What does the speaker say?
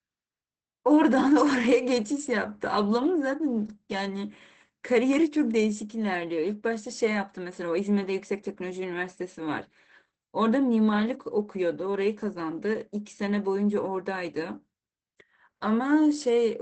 Oradan oraya geçiş yaptı. Ablamın zaten yani kariyeri çok değişik ilerliyor. İlk başta şey yaptı mesela o İzmir'de Yüksek Teknoloji Üniversitesi var. Orada mimarlık okuyordu. Orayı kazandı. İki sene boyunca oradaydı. Ama şey